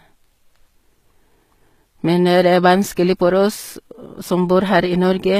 Men er det vanskelig for oss som bor her i Norge.